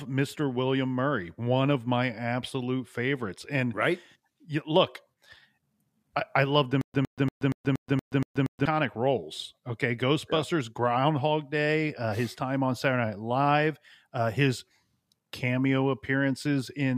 Mr. William Murray, one of my absolute favorites. And right, you, look, I, I loved him iconic roles. Okay, Ghostbusters, yeah. Groundhog Day, uh, his time on Saturday Night Live, uh, his cameo appearances in